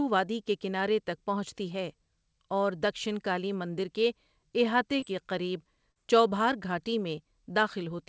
وادی کے کنارے تک پہنچتی ہے اور دکشنکالی مندر کے احاطے کے قریب چوبھار گھاٹی میں داخل ہوتی